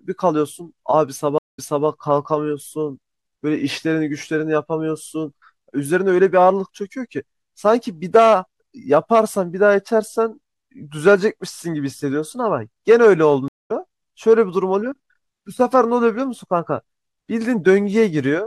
bir kalıyorsun abi sabah kalkamıyorsun böyle işlerini güçlerini yapamıyorsun üzerine öyle bir ağırlık çöküyor ki sanki bir daha yaparsan bir daha içersen düzelecekmişsin gibi hissediyorsun ama gene öyle olmuyor şöyle bir durum oluyor bu sefer ne oluyor biliyor musun kanka bildiğin döngüye giriyor